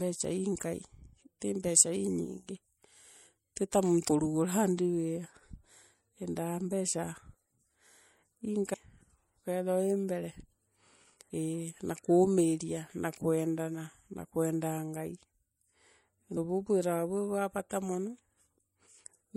mbeca mkai tii mbeca iinyingii ti ta muntu ukurugura hardware kieendaga mbeca inkaii. ukeethira wi mbere ii. na kuuniria. na kwendana na kwenda ngai. Untu bou bwithaira bwi la bata mono